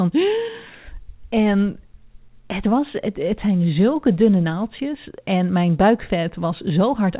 van... En het, was, het, zijn zulke dunne naaltjes. En mijn buikvet was zo hard